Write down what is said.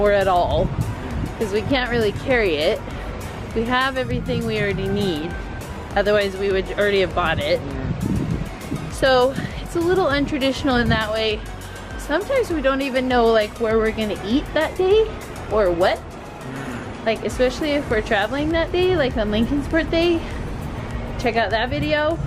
or at all because we can't really carry it. We have everything we already need. Otherwise we would already have bought it. So it's a little untraditional in that way. Sometimes we don't even know like where we're gonna eat that day or what. Like especially if we're traveling that day, like on Lincoln's birthday. Check out that video.